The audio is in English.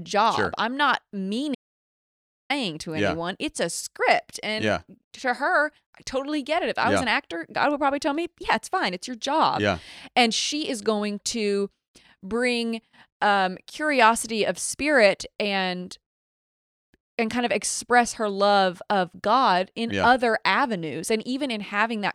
job. Sure. I'm not meaning saying to anyone. Yeah. It's a script. And yeah. to her, I totally get it. If I was an actor, God would probably tell me, yeah, it's fine. It's your job. Yeah. And she is going to bring um, curiosity of spirit and and kind of express her love of God in yeah. other avenues. And even in having that